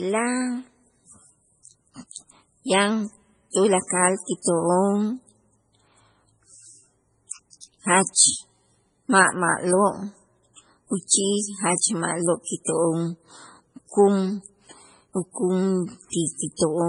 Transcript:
je'la' yan tulakal kito'on jach ma' ma'lo' uchij jach ma'lo' kito'on kum ukum ti kito'on